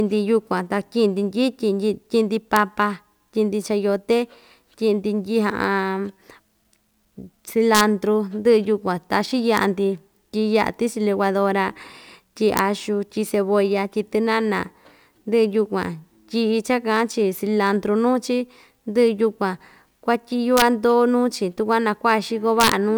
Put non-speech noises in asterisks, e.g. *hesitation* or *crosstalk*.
yukuan ta tyiꞌi‑ndi ndyityi tyiꞌi‑ndi papa tyiꞌi‑ndi chayote tyiꞌi‑ndi ndyi *hesitation* cilantru ndɨꞌɨ yukuan taxin yaꞌa‑ndi tyiꞌi yaꞌa tichi licuadora tyiꞌi axu tyiꞌi cebolla tyiꞌi tɨnana ndɨꞌɨ yukuan tyiꞌi cha kaꞌan‑chi cilantru nuu‑chi ndɨꞌɨ yukuan kuatyiꞌi yuvandoo nuu‑chi tu kuaꞌa nakuaꞌa xiko vaꞌa